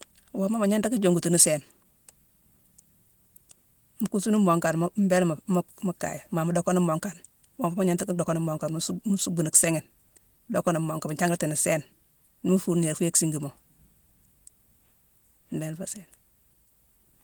Wooma, mu gnangnta ka jongutini sééne. Mu kuusu ni mookane, mo-mbéla-mu-féé-mu-mu kaye. Maa mu dockani mookane, wonfo mu gnanghta dockani mookane, mu-suck-mu suckbuni siigine, dockani mookane, mu janghratini sééne. Ni mu fuune, niir féé siingi mo. Mbéé la nféé sééne.